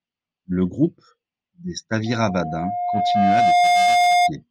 Le groupe des Sthaviravādin continua de se diversifier.